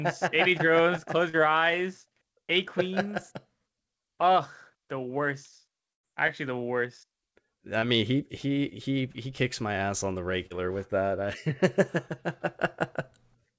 80 drones, close your eyes a Queens. Ugh, the worst. Actually, the worst. I mean, he he he he kicks my ass on the regular with that.